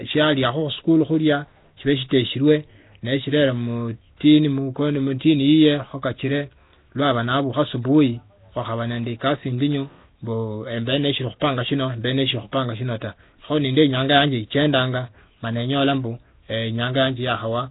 chya aliakho musikuli mula nkshitekwele mtiri iye kho kachile bula naabukha asubuhi wakhabaa nende ekasi endinyu mbe neshili khupanga shina. Kho nindio enyanga yange echendanga onyola khunyola mbu inyanga yange yakhwaa